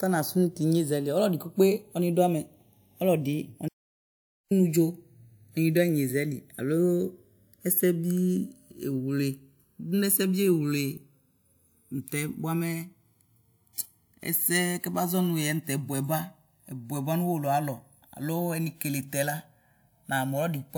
nasʋ tsinyezɛ li alɔdi kpekpe ɔnodʋ amɛ, ɔlɔdi ɔni kinʋ dzo ɔnido ayinyezɛli, alo ɛsɛbi ewle dʋnʋ ɛsɛbi ewle, ɔmtɛ bʋ amɛ, ɛsɛ kɛbazɔ nʋ yɛla bʋaba nʋ ʋwolowʋ alɔ alo ɛnikele ntɛla namʋ ɔdikpɛ